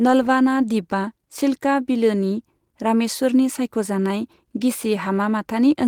नलबाना दीपआ चिल्का बिलोनि रामेसरनि सायख'जानाय गिसि हामा माथानि